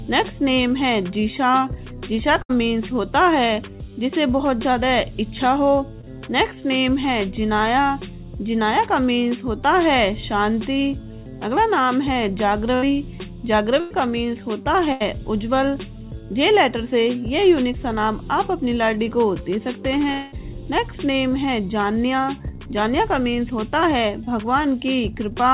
next name है जीशा जीशा का means होता है जिसे बहुत ज़्यादा इच्छा हो नेक्स्ट नेम है जिनाया जिनाया का मीन्स होता है शांति अगला नाम है जागरवी जागरवी का मीन्स होता है उज्जवल जे लेटर से ये यूनिक सा नाम आप अपनी लाडी को दे सकते हैं नेक्स्ट नेम है जानिया जानिया का मीन्स होता है भगवान की कृपा